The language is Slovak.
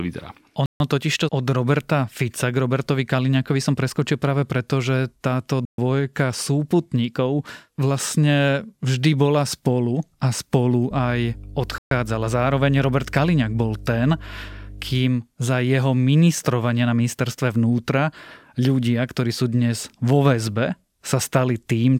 vyzerá. Ono totiž to od Roberta Fica k Robertovi Kaliňakovi som preskočil práve preto, že táto dvojka súputníkov vlastne vždy bola spolu a spolu aj odchádzala. Zároveň Robert Kaliňak bol ten, kým za jeho ministrovanie na ministerstve vnútra ľudia, ktorí sú dnes vo väzbe, sa stali tým,